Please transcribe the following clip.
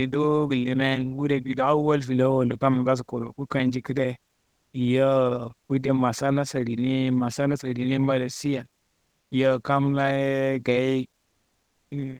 duwu gullimia ye nguri filawol filawollo kamma ngaaso kulku canci kidaye, yowo kude masalla salineye, masalla saline mbada sia. Yowo kam laa- ye